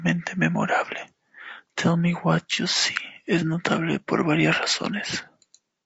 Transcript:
memorable", "Tell Me What You See" es notable por varias razones.